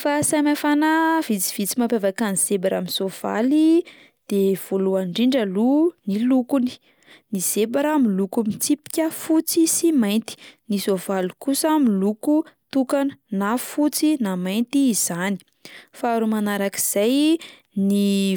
fahasamihafana vitsivitsy mampiavaka ny zebra amin'ny soavaly de voalohany indrindra aloha ny lokony, ny zebra miloko mitsipika fotsy sy mainty, ny soavaly kosa miloko tokana na fotsy na mainty izany, faharoa manarak'izay ny